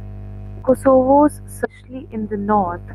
Kosovo's Serbs, especially in the north,